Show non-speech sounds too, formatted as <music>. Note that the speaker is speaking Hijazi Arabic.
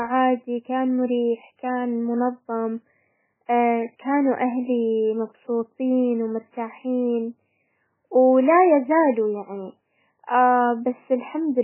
عادي، كان مريح، كان منظم، <hesitation> كانوا اهلي مبسوطين ومرتاحين، ولا زالوا يعني <hesitation> بس الحمد